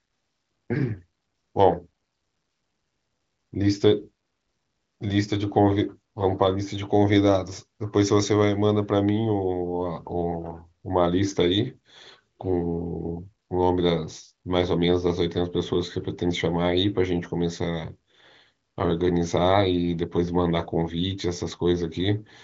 Bom, lista, lista de convi, vamos para a lista de convidados. Depois você vai manda para mim o, a- o, uma lista aí com o nome das mais ou menos das 800 pessoas que você pretende chamar aí para a gente começar organizar e depois mandar convite, essas coisas aqui.